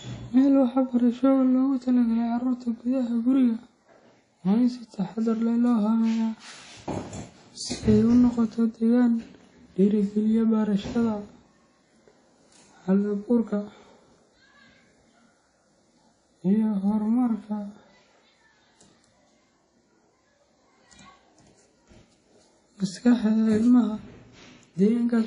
Meel waxbarasho oo loogu talagalay carruurta gudaha guriga waa in si taxaddar leh loo habeeyaa si ay u noqoto deegaan dhiirrigeliya barashada, hal abuurka, iyo horumarka maskaxda ilmaha. Deegaankaas